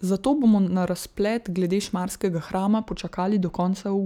Zato bomo na razplet glede Šmarskega hrama počakali do konca